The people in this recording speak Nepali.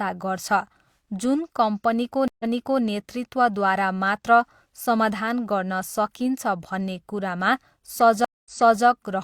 गर्छ जुन कम्पनीको नेतृत्वद्वारा मात्र समाधान गर्न सकिन्छ भन्ने कुरामा सजग